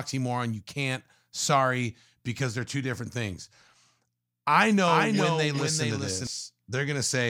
oxymoron. You can't, sorry, because they're two different things. I know when they listen to this, they're going to say,